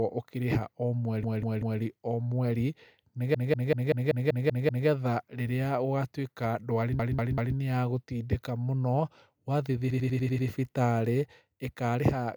ũkĩrĩha o mweri o mweri, nĩgetha rĩrĩa ũgatuĩka ndwari nĩ yagũtindĩka mũno, wathi thibitarĩ, ĩkarĩha